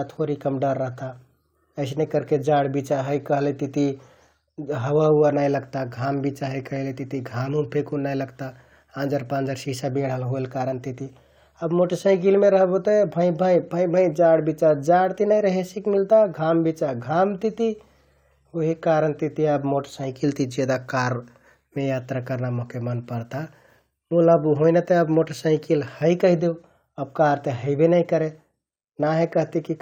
थोरि कम डर रहता । अइसने करके जाड बिचा है कहलेतिति हावा उवा नाइ लगता । घाम बिचा है कहलेतिति घाम उम फेकुन नाइ लगता । आँजर पाँजर सिसा बेंढल होइल कारणतिति । अब मोटरसँइकिलमे रहबो ते भैं भैं भैं भैं जाड बिचा जाडति नाइ रेहे सिकमिलता । घाम बिचा घाम तिति उहि कारणतिति अब मोटरसँइकिल ति जेदा कारमे यात्रा करना मोहके मन परता । मुल अब हुइना ते मोटरसँइकिन है कैहदेउ अब कारते हइबे नाइ करे, ना हे कहतिकि